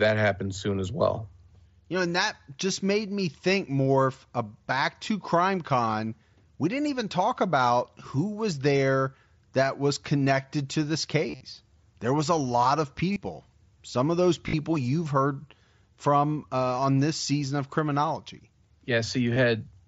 that happens soon as well. You know, and that just made me think more A back to Crime Con. We didn't even talk about who was there that was connected to this case. There was a lot of people. Some of those people you've heard from uh, on this season of Criminology. Yeah, so you had